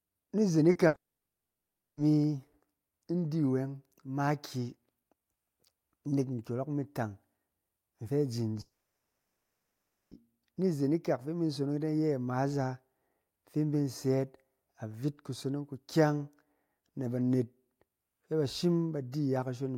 Ni zen ikak imi in di wɛng makiyi nɛk nkyɔrɔk mi tang in fɛ jijing Ni zen ikak fi in mi sonong yit ayɛ ma za, fin in bin sɛ yit, avit kusonong kukyang na banet fɛ ba shim ba di iya kushon